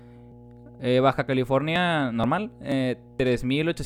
Eh, Baja California normal, 3.863